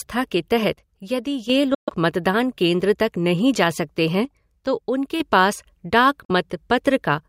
के तहत यदि ये लोग मतदान केन्द्र तक नहीं जा सकते हैं तो उनके पास डाक मत पत्र का